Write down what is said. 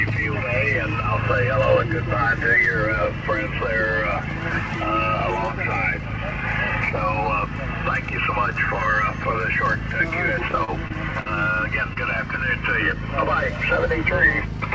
you feel today, and I'll say hello and goodbye to your uh, friends there uh, uh, alongside. So uh, thank you so much for uh, for the short uh, QSO. Uh, again, good afternoon to you. Bye bye. 73 Tennessee.